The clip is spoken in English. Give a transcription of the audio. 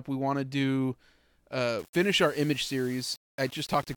We want to do uh, finish our image series. I just talked to